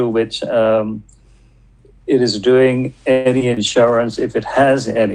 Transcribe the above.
which um, it is doing any insurance if it has any.